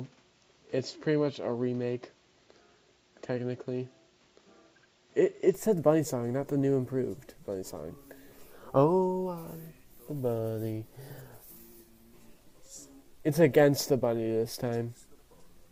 it's pretty much a remake technically. It, it said Bunny Song, not the new improved Bunny Song. Oh, i the bunny. It's against the bunny this time.